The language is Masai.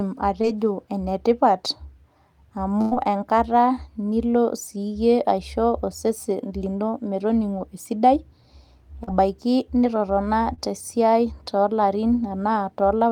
atejo enetipat, amu enkata nilo siyie aisho osesen lino metoning'o esidai, ebaiki nitotona tesiai tolarin enaa tolapaitin